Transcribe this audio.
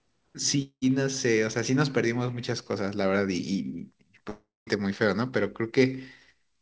Sí, no sé, o sea, sí nos perdimos muchas cosas, la verdad, y, y, pues siente muy feo, ¿no? Pero creo que,